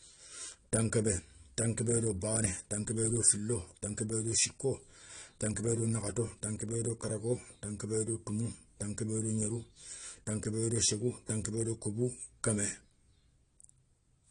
Tankébé, tankébé do bané, tankébé do filo, tankébé do siko, tankébé do nakhato, tankébé do karago, tankébé do toumou, tankébé do gnérou, tankébé do ségou, tankébé do kobou, kémmé.